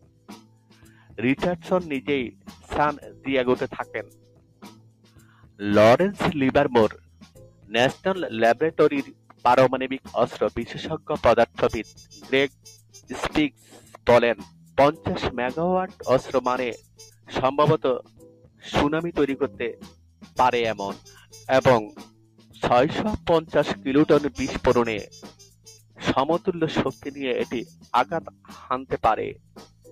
Richardson নিজেই সান দিয়াগোতে থাকেন Lawrence লিবারমোর national ল্যাবরেটরির পারমাণবিক অস্ত্র বিশেষজ্ঞ পদার্থবিদ গ্রেগ স্পিক্স বলেন পঞ্চাশ মেগাওয়াট অস্ত্র মানে সম্ভবত সুনামি তৈরি করতে পারে এমন এবং ছয়শো পঞ্চাশ কিলোটন বিস্ফোরণে সমতুল্য শক্তি নিয়ে এটি আঘাত হানতে পারে